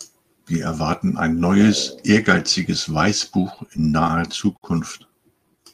Wir erwarten ein neues ehrgeiziges Weißbuch in naher Zukunft.